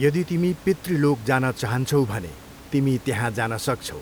यदि तिमी पितृलोक जान चाहन्छौ भने, तिमी त्यहाँ जान सक्छौ।